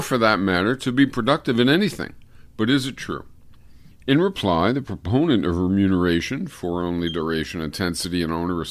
for that matter, to be productive in anything. But is it true? In reply, the proponent of remuneration for only duration, intensity, and onerousness